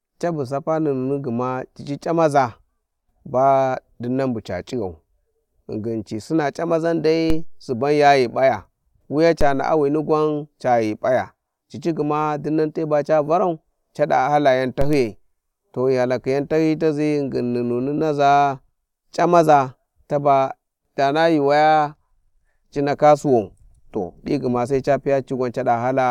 cabu sapa nununi gma cici c'amaza ba dinnan bu ca cighau ghingin ci sina camazan dai, suban ya ghi p'a ya, wuya ca na`awini gwan ca ghi p'aya, cici gma dinnan te ba ca varau, cada hala yan rahyiya to ghi halakai yan tazi ghingin nununi naza, camaza taba, tana juuwaya ci ndaka suwau to di gma sai ca piya cici gwan, cada hala